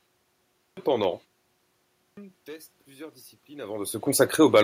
Cependant, Keane teste plusieurs disciplines avant de se consacrer au ballon